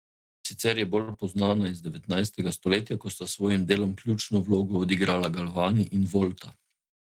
Sicer je bolj poznana iz devetnajstega stoletja, ko sta s svojim delom ključno vlogo odigrala Galvani in Volta.